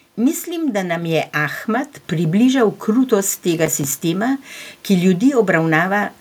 Mislim, da nam je Ahmad približal krutost tega sistema, ki ljudi obravnava